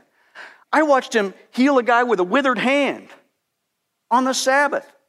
I watched him heal a guy with a withered hand on the Sabbath,